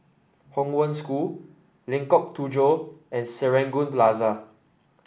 Hong Wen School Lengkok Tujoh and Serangoon Plaza